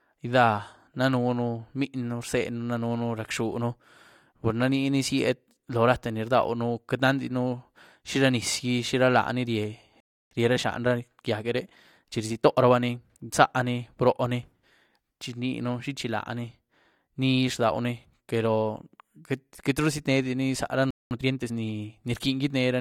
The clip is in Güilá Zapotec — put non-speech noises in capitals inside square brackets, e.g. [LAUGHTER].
edaah, daënú mninyën rzenyën, rac´xuën, pur raniní zied loórate ni rdauën, queitynandíën xirá nyis gí xirá laní ríe-ríehra xan ra gyiagé re, chi zyietoorabaní nzaní, broóní chi rnieën zhichílaní, nizh rdauní, pero [HESITATION] queit-queityru ziét´nediní za´ ra nutrientes ni-ni rquieny gyiedneraní